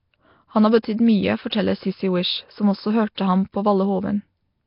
Han har betydd mye, forteller Sissy Wish, som også hørte ham på Valle Hovin.